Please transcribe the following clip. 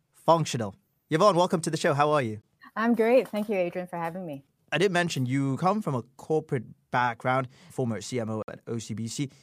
functional. Yvonne, welcome to the show. How are you? I'm great. Thank you, Adrian, for having me. I did mention you come from a corporate background, former CMO at OCBC.